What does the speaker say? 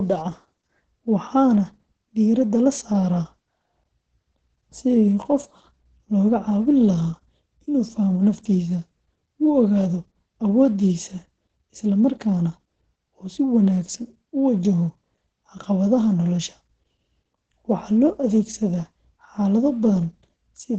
dhaca, waxaana diiradda la saaraa sidii qofka looga caawin lahaa inuu fahmo naftiisa, u ogaado awoodihiisa, isla markaana uu si wanaagsan u wajaho caqabadaha nolosha. Waxaa loo adeegsadaa xaalado badan sida